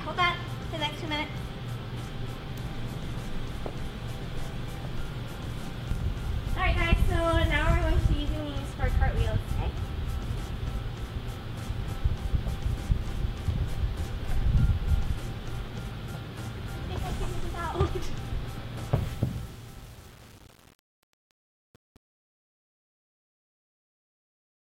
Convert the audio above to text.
hold that for the next two minutes.